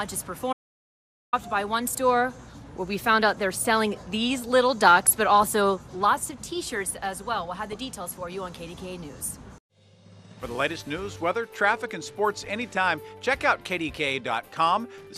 Hodges' performance. stopped by one store where we found out they're selling these little ducks, but also lots of t shirts as well. We'll have the details for you on KDKA News. For the latest news, weather, traffic, and sports anytime, check out kdka.com, the